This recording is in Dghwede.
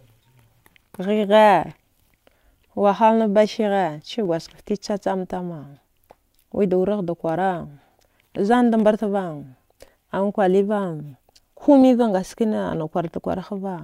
ghighe wahalna basighe chigwadjgaft titk chacham tama wida wuraghda kwara zandam mbartava ankwaliva kumiva ngaskina ana kwartakwara hava